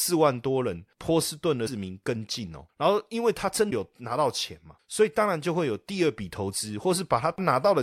四万多人，波士顿的市民跟进哦。然后，因为他真有拿到钱嘛，所以当然就会有第二笔投资，或是把他拿到的